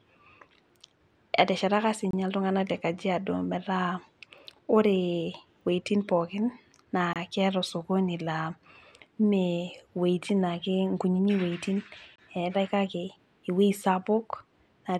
eteshetaka sininye iltung'anak le kajiado metaa ore iwuejitin pookin naa keeta ososkoni laa mee iwuejitin ake inkunyinyi wuejitin eetae kake ewueji sapuk natii